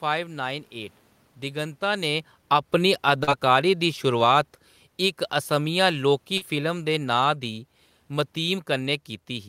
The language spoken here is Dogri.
दिगंता ने अपनी अदाकारी दी शुरूआत इक असमिया लौह्‌‌की फिल्म दे नाम दी मतीम कन्नै कीती